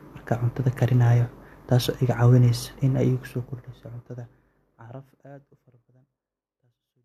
waxee iga cawineysa in ee isokordiso caraf aad ufara badan tas oo